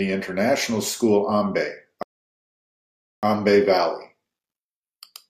the International School Aamby - Aamby Valley.